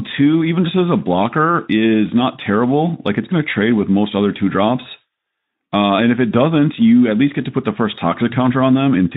two, even just as a blocker, is not terrible. Like it's going to trade with most other two drops. Uh, and if it doesn't, you at least get to put the first toxic counter on them. In